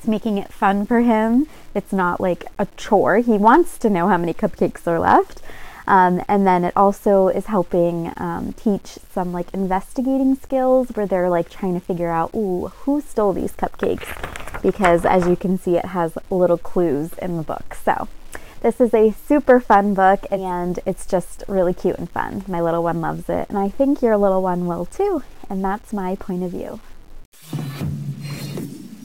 It's making it fun for him. It's not like a chore. He wants to know how many cupcakes are left. Um, and then it also is helping um, teach some like investigating skills where they're like trying to figure out, ooh, who stole these cupcakes? because as you can see, it has little clues in the book. So this is a super fun book and it's just really cute and fun. My little one loves it and I think your little one will too. And that's my point of view.